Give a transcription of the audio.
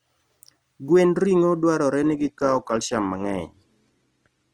Gwend ring'o dwarore ni gikaw calcium mang'eny.